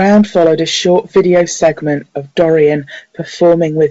round followed a short video segment of Dorrian performing with